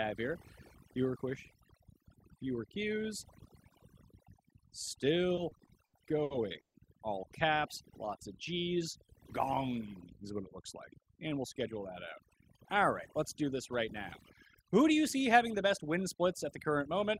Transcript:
have here. Viewer quish, viewer cues, still going. All caps, lots of G's. Gong is what it looks like. And we'll schedule that out. All right, let's do this right now. Who do you see having the best win splits at the current moment?